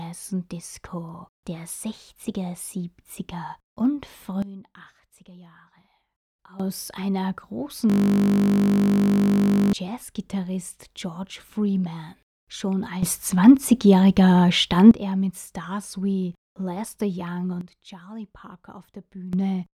Jazz und Disco der 60er, 70er und frühen 80er Jahre. Aus einer großen Jazzgitarrist George Freeman. Schon als 20-Jähriger stand er mit Stars wie Lester Young und Charlie Parker auf der Bühne